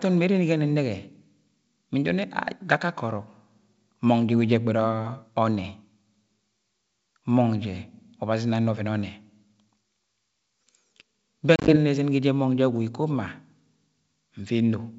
adọn me ereni ga ẹnẹnẹge mí ndod nne ai! ga akakẹ ọrọk mọng jẹ wa eje ẹkpẹrẹ ọnnẹ mọng jẹ ọbazi ena ni ọvẹn ọnnẹ, bẹng ngene ni ẹzẹn ga eje mọnv jẹ ẹgwu ikoma nfi nno,